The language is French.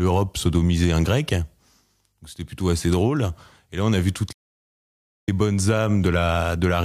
l'Europe sodomiser un grec. C'était plutôt assez drôle. Et là, on a vu toutes les bonnes âmes de la, de la